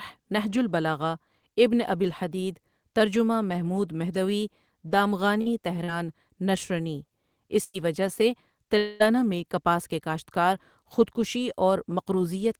نهج البلاغہ ابن ابی الحدید، ترجمہ محمود مهدوی دامغانی، تهران، نشر نی، اس کی وجہ سے تلنگانہ میں کپاس کے کاشتکار 'خودکشی اور مقروضیت'